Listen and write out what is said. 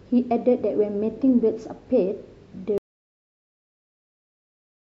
he added that when mating birds are paired they